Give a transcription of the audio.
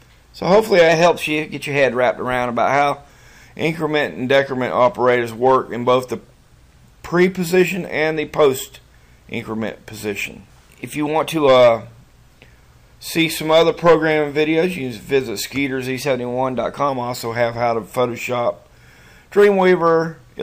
So hopefully that helps you get your head wrapped around about how increment and decrement operators work in both the pre-position and the post-increment position. If you want to uh, see some other programming videos, you can visit skeeterz71.com. I also have how to Photoshop, Dreamweaver,